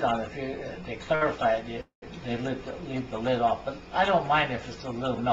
on it, if you- they clarify it, you- they leave the- leave the lid off, but I don't mind if it's a little